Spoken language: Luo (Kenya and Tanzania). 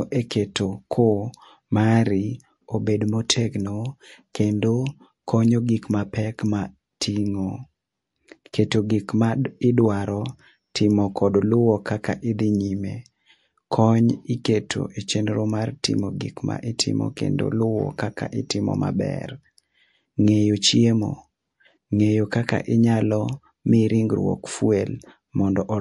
eketo koo mari obed motegno kendo konyo gik mapek mating'o. Keto gik ma idwaro. Timo kod luwo kaka idhi nyime. Kony iketo e chenro mar timo gik ma itimo kendo luwo kaka itimo maber. Ng'eyo chiemo. Ng'eyo kaka inyalo mi ringruok fuel mondo